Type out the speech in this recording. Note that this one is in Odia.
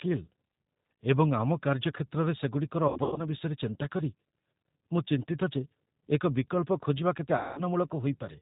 ସ୍କିଲ୍ ଏବଂ ଆମ କାର୍ଯ୍ୟକ୍ଷେତ୍ରରେ ସେଗୁଡ଼ିକର ଅବଦାନ ବିଷୟରେ ଚିନ୍ତା କରି, ମୁଁ ଚିନ୍ତିତ ଯେ ଏକ ବିକଳ୍ପ ଖୋଜିବା କେତେ ଆହ୍ୱାନମୂଳକ ହୋଇପାରେ,